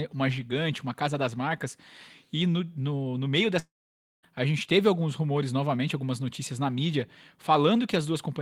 uma gigante, uma casa das marcas. E no, no, no, meio dessa a gente teve alguns rumores novamente, algumas notícias na mídia, falando que as duas companhias